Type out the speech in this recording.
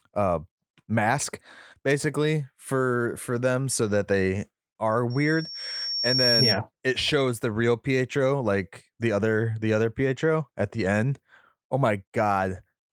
uh, mask, basically for for them, so that they are weird and then yeah. it shows the real Pietro, like the other the other Pietro at the end. Oh my god,